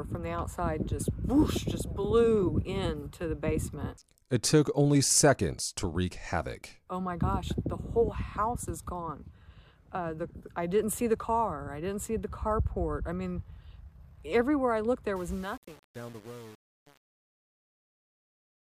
from the outside just whoosh, just blew into the basement. It took only seconds to wreak havoc. Oh my gosh, the whole house is gone. Uh, the, I didn't see the car. I didn't see the carport. I mean, everywhere I looked, there was nothing. Down the road, Karen Sanders had seconds to react to